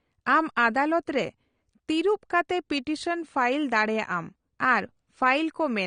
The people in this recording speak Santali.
ᱟᱢ ᱟᱫᱟᱞᱚᱛ ᱨᱮ ᱛᱷᱤᱨᱩᱵ ᱠᱟᱛᱮ ᱯᱤᱴᱤᱥᱚᱱ ᱯᱷᱟᱭᱤᱞ ᱫᱟᱲᱮᱭᱟᱜᱼᱟᱢ ᱟᱨ ᱯᱷᱟᱭᱤᱞ ᱠᱚ